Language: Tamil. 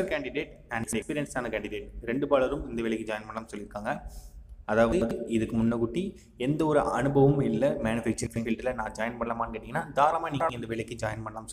கேண்டிடேட் அண்ட் எக்ஸ்பீரியன்ஸான கேண்டிடேட் ரெண்டு பாலரும் இந்த விலைக்கு ஜாயின் பண்ணலாம்னு சொல்லியிருக்காங்க அதாவது இதுக்கு முன்னகுட்டி எந்த ஒரு அனுபவமும் இல்லை மேனுஃபேக்சரிங் ஃபீல்டில் நான் ஜாயின் பண்ணலாமான்னு கேட்டிங்கன்னா தாராளமாக நீங்கள் இந்த விலைக்கு ஜாயின் பண்ணலாம்னு